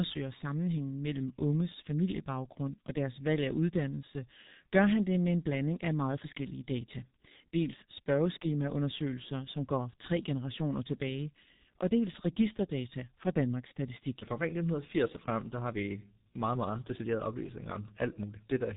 undersøger sammenhængen mellem unges familiebaggrund og deres valg af uddannelse, gør han det med en blanding af meget forskellige data. Dels spørgeskemaundersøgelser, som går tre generationer tilbage, og dels registerdata fra Danmarks Statistik. Fra omkring 1980 og frem, der har vi meget, meget detaljerede oplysninger om alt muligt. Det der er